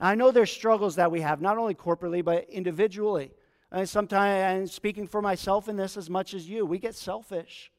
I know there's struggles that we have, not only corporately, but individually. And sometimes, and speaking for myself in this as much as you, we get selfish.